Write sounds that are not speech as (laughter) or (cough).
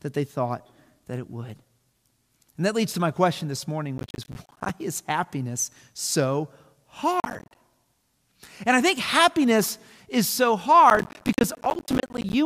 that they thought that it would. And that leads to my question this morning, which is (laughs) why is happiness so hard? And I think happiness is so hard because ultimately you